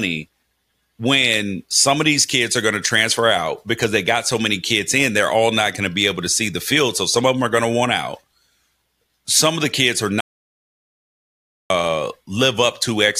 money when some of these kids are going to transfer out because they got so many kids in, they're all not going to be able to see the field. So some of them are going to want out. Some of the kids are not uh, live up to